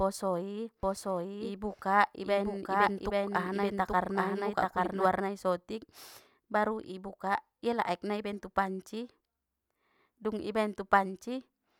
posoi, ibuka i ben i bentuk aha nai takarnai i buka kulit luar nai so tik, baru ibuka iela aek nai ibaen tu panci, dung ibaen tu panci,